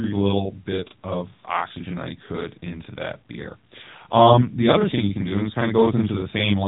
little bit of oxygen I could into that beer. Um, the other thing you can do, and this kind of goes into the same